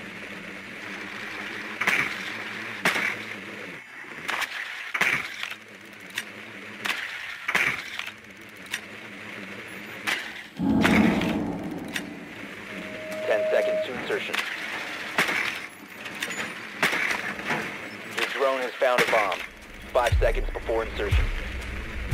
10 seconds to insertion. Your drone has found a bomb. Five seconds before insertion.